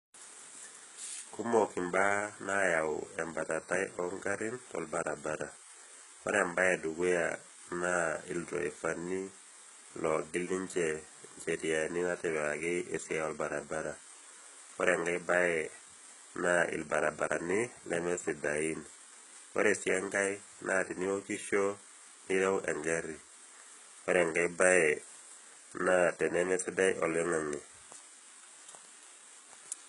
Kumok imbaa naayau embatatai ongarrin tolbarabara. Ore embae edukuya naa ildraifani loogil ninje  injeriani natipikaki esiai olbaribara. Ore enkae bae naa  ilbarabarani lemesidain. Ore sii enkae naa tiniokisho piireu engarri. Ore enkae bae naa tenemesidai oloing'ang'e